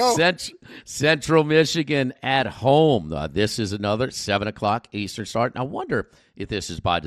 go. Cent- Central Michigan at home. Uh, this is another seven o'clock Eastern start. And I wonder if this is by